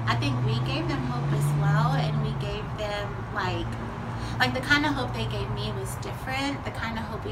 like the kind of hope they gave me was different. The kind of hope we